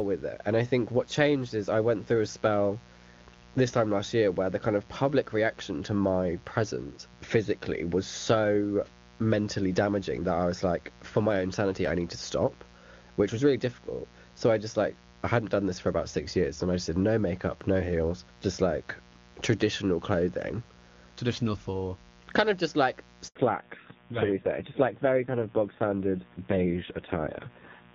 with it. And I think what changed is I went through a spell this time last year where the kind of public reaction to my presence physically was so mentally damaging that I was like, for my own sanity, I need to stop, which was really difficult. So I just like, I hadn't done this for about six years, and I just did no makeup, no heels, just like traditional clothing traditional for? Kind of just like slacks, right. shall we say? Just like very kind of bog standard beige attire.